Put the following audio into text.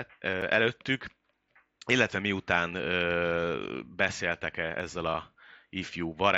előttük, illetve miután beszéltek ezzel a ifjú